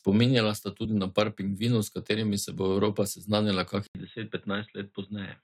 Spominjala sta tudi na par pingvinov, s katerimi se bo Evropa seznanila kakih deset, petnajst let pozneje.